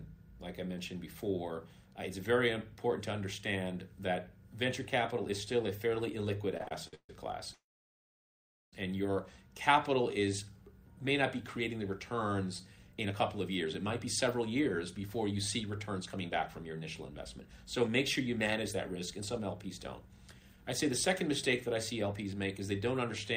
Like I mentioned before, uh, it's very important to understand that venture capital is still a fairly illiquid asset class, and your capital is may not be creating the returns in a couple of years. It might be several years before you see returns coming back from your initial investment. So make sure you manage that risk, and some LPs don't i say the second mistake that I see LPs make is they don't understand